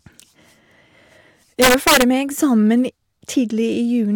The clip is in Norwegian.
Jeg var ferdig med eksamen tidlig i juni.